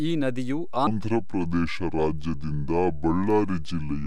ಈ ನದಿಯು ಆಂಧ್ರಪ್ರದೇಶ ರಾಜ್ಯದಿಂದ ಬಳ್ಳಾರಿ ಜಿಲ್ಲೆಯನ್ನು